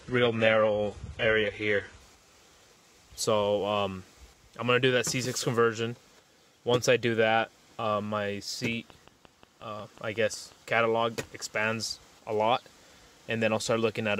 real narrow area here. So um, I'm gonna do that C6 conversion. Once I do that, uh, my seat, uh, I guess, catalog expands a lot, and then I'll start looking at